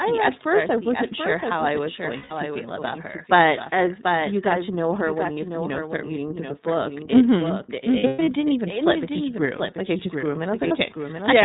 I liked Darcy. At first, I wasn't sure how I was going to feel about her. But as you got to know her when you, you know, start reading through the book, it, mm-hmm. it and it didn't even flip. It just grew. Like, it just grew. And I was like, okay, I yeah.